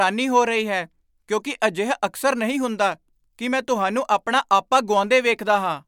ਹੈਰਾਨੀ ਹੋ ਰਹੀ ਹੈ ਕਿਉਂਕਿ ਅਜਿਹਾ ਅਕਸਰ ਨਹੀਂ ਹੁੰਦਾ ਕਿ ਮੈਂ ਤੁਹਾਨੂੰ ਆਪਣਾ ਆਪਾ ਗੁਆਉਂਦੇ ਵੇਖਦਾ ਹਾਂ।